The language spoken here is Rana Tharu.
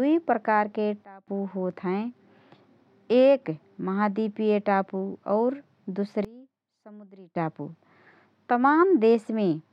दुई प्रकारके टापु होतहएँ । एक महाद्वीपीय टापु और दुसरी समुद्री टापु । तमान देशमे